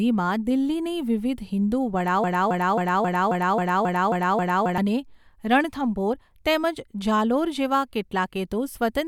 સુધીમાં, દિલ્હીની વિવિધ હિન્દુ વડાઓ અને રણથંભોર તેમજ જાલોર જેવા કેટલાકે તો